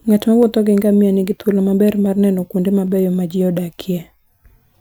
Ng'at mowuotho gi ngamia nigi thuolo maber mar neno kuonde mabeyo ma ji odakie.